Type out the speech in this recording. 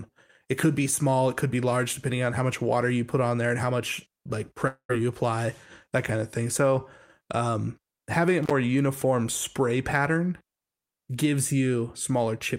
It could be small, it could be large, depending on how much water you put on there and how much like pressure you apply, that kind of thing. So um, having a more uniform spray pattern gives you smaller